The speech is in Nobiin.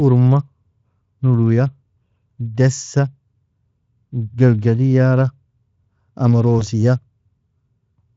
urma, noloya, dessa, gelgeliara, amrosia.